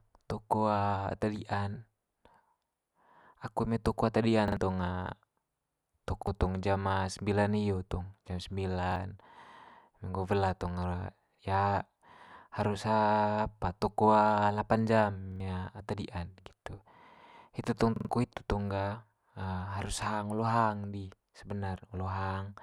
toko ata di'an aku eme toko ata di'an tong toko tong jam sembilan hio tong, jam sembilan. Eme nggo wela tong harus apa toko lapan jam eme ata di'an nggitu. Hitu tong toko hitu tong ga harus hang olo hang di sebenar olo hang,